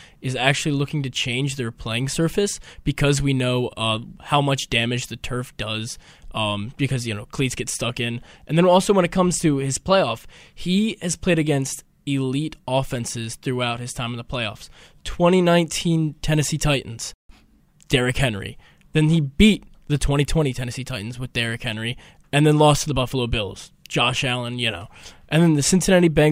is actually looking to change their playing surface because we know uh, how much damage the turf does. Um, because you know cleats get stuck in, and then also when it comes to his playoff, he has played against elite offenses throughout his time in the playoffs. 2019 Tennessee Titans, Derrick Henry. Then he beat the 2020 Tennessee Titans with Derrick Henry, and then lost to the Buffalo Bills, Josh Allen, you know, and then the Cincinnati